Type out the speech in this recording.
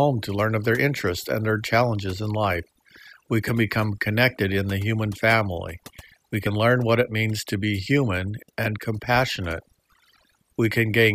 home to learn of their interests and their challenges in life. We can become connected in the human family. We can learn what it means to be human and compassionate. We can gain